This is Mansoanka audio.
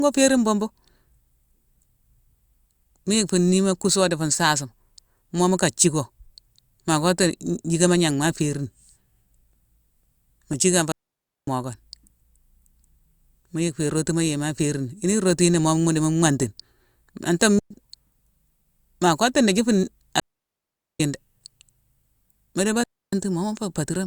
wo féérine bhumbu. Mu yick fu niima kuso di fu nsaasima, mo mu ka jicko. Ma kottu jickama gnangh ma a féri ni. Mu jickan fo mmookane; mu yick fii irotima yéma a féérin ni, yune irotu yune mo mu di mu mhantine, antong mmide, ma kottu ndithi yune dé. Mu di bata mmantimo, mo fé patirong